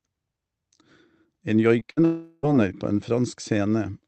En joikende afrikaner på en fransk scene,